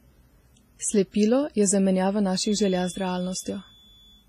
Slepilo je zamenjava naših želja z realnostjo.